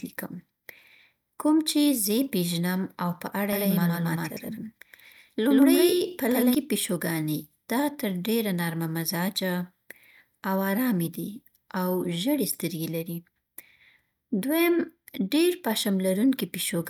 لیکم، کوم چې زه پیژنم او په اړه یې معلومات لرم. لومړی، پلنګي پیشوګاني دا تر ديره نرم مزاجه، او ارامه دي او ژړي سترګي لري. دوم، د ډیر پشم لرونکو پیشوګانو